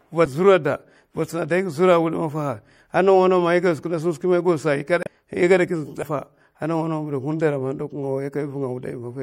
vsina zura de yewa vina tsina daiga zura da vira daiga zura’a, a wud maffaha a nawa nawa sa kina sun skwi man i gwad sikadai igada kin zurdapa a nawa nawa dak indala man nga indale wayakan wunga a dalai